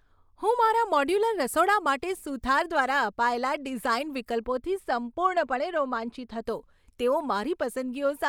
હું મારા મોડ્યુલર રસોડા માટે સુથાર દ્વારા અપાયેલા ડિઝાઈન વિકલ્પોથી સંપૂર્ણપણે રોમાંચિત હતો. તેઓ મારી પસંદગીઓ